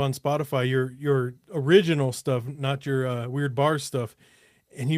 on Spotify, your your original stuff, not your uh, weird bar stuff, and he